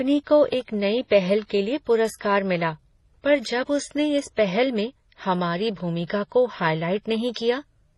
को एक नई पहल के लिए पुरस्कार मिला पर जब उसने इस पहल में हमारी भूमिका को हाइलाइट नहीं किया